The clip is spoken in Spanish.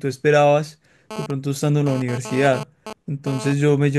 tú esperabas de pronto estando en la universidad. Entonces yo me